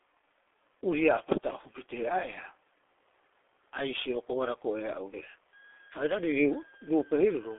uria apata opu pitee'aeaa, a iisio hokobohara hioko'i ea'ure. Ha oiraarei ruupe hiruro.